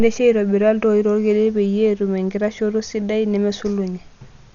Ntasheyie aitobira iltooi torkedet peyie etum enkitashoto sidai nemesulunye.